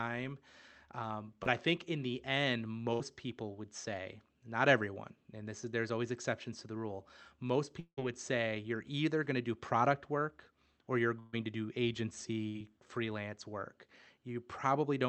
time. Um, but I think in the end, most people would say, not everyone, and this is there's always exceptions to the rule. Most people would say you're either going to do product work or you're going to do agency freelance work. You probably don't